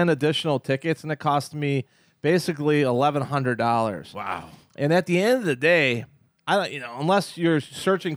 additional tickets, and it cost me basically eleven hundred dollars. Wow! And at the end of the day, I you know unless you're searching